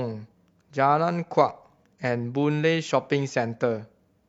Jalan Kuak and Boon Lay Shopping Centre